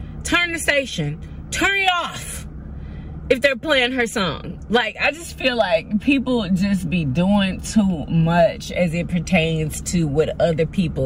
Turn the station, turn it off if they're playing her song. Like, I just feel like people just be doing too much as it pertains to what other people